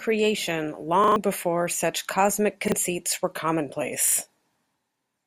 creation long before such cosmic conceits were commonplace.